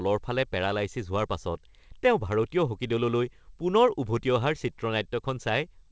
তলৰ ফালে পেৰালাইছিছ হোৱাৰ পাাছত তেওঁ ভাৰতীয় হকী দললৈ পুনৰ উভতি অহাৰ চিত্ৰনাট্যখন চাই